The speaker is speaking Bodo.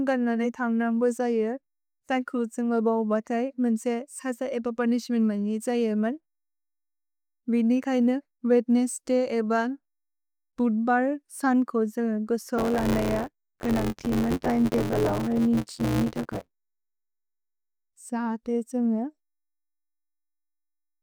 फुन्गन् नने थन्ग् नम्बो जये। तन्कु जने बओबतय्। मुन्से सस एब पुनिश्मेन्त् मनि जये मन्। भिनि कैन वेद्नेस्स् दय् एब बूत्बल, सन् को जने गोसोल नय। कनन्ग्ति मन् तिमेतब्ले लौ हल् निजेने मितकोय्। साते जमे